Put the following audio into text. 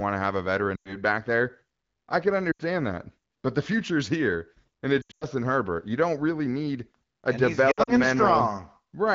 want to have a veteran back there. I could understand that. But the future's here, and it's Justin Herbert. You don't really need a and developmental right